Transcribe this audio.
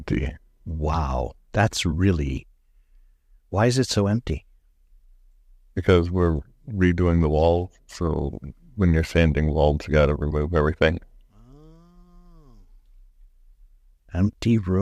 empty. Wow, that's really why is it so empty? Because we're redoing the wall. So when you're sanding walls, you got to remove everything. Ah. Empty room